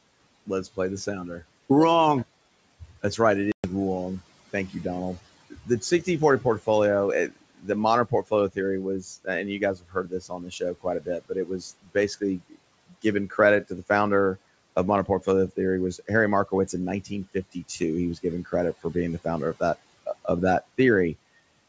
let's play the sounder. Wrong. That's right. It wrong. Thank you, Donald. The 60 40 portfolio, eh, the modern portfolio theory was, eh, and you guys have heard this on the show quite a bit, but it was basically given credit to the founder of modern portfolio theory was Harry Markowitz in 1952. He was given credit for being the founder of that of that theory.